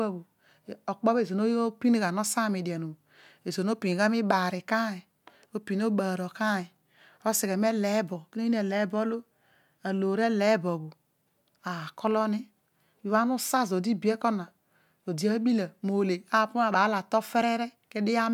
okpko bho ezoor nopin gha no saam obho, ezoor nopin gha miibaar ikaany, opin obaar okaany oseghe ini eleebo ki no oyiin eleebo, olo aloor eleebo bho a lolo ni ibha ana usa zodi be ekona, odi abimole odi nabaal atol ferere kedio